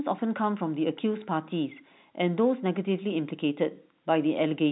often come from the accused parties and those negatively implicated by the